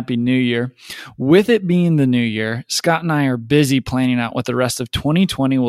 Happy New Year. With it being the new year, Scot and I are busy planning out what the rest of 2020 will